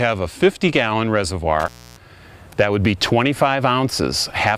have a 50 gallon reservoir, that would be 25 ounces, half